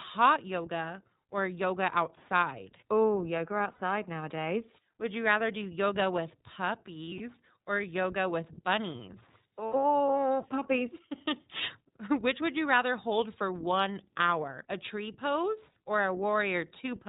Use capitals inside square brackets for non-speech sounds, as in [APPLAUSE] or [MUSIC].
hot yoga or yoga outside? Oh, yoga outside nowadays. Would you rather do yoga with puppies or yoga with bunnies? Oh, puppies. [LAUGHS] [LAUGHS] Which would you rather hold for one hour? A tree pose or a warrior two